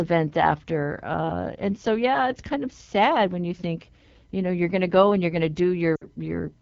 event after uh, and so yeah it's kind of sad when you think you know you're going to go and you're going to do your your